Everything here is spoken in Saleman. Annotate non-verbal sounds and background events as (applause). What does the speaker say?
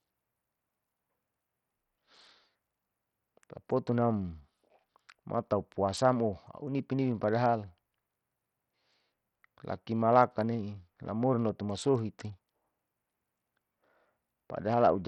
(noise) taponam mata a'u puasamo a'u nipin'i padahal laki malaka ne'i lamorun notu masohi te, padahal a'u